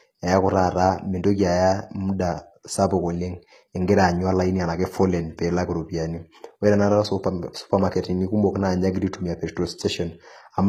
iyaku taata mintoki aya mda sapuk oleng' ingira aanyu laini enaa kefolen piilak iropiyiani kore taa osupa supamaketini kumok naa ninye egira aitumiyaa cs[Petrol station]cs amu